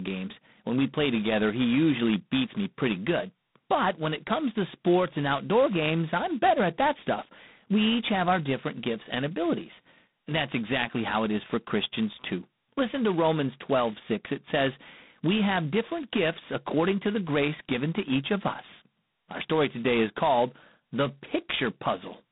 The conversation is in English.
games. When we play together, he usually beats me pretty good. But when it comes to sports and outdoor games, I'm better at that stuff. We each have our different gifts and abilities. And that's exactly how it is for Christians too. Listen to Romans 12:6. It says, "We have different gifts according to the grace given to each of us." Our story today is called The Picture Puzzle.